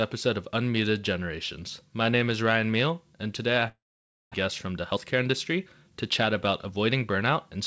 episode of Unmuted Generations. My name is Ryan Meal, and today I guest from the healthcare industry to chat about avoiding burnout and